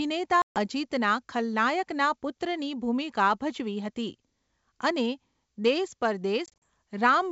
અભિનેતા અજિતના ખલનાયકના પુત્રની ભૂમિકા ભજવી હતી અને દેસ પરદેસ, રામ